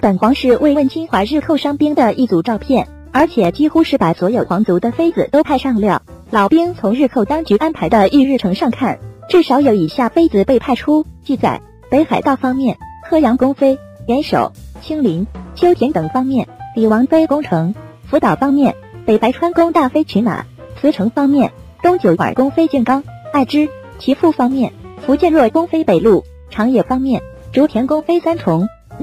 本皇室慰问侵华日寇伤兵的一组照片，而且几乎是把所有皇族的妃子都派上了。老兵从日寇当局安排的一日程上看，至少有以下妃子被派出：记载，北海道方面，鹤阳宫妃、元首、青林、秋田等方面；李王妃宫城、福岛方面，北白川宫大妃群马、慈城方面。东九耳公飞建刚爱之，其父方面，福建若公飞北路长野方面，竹田公飞三重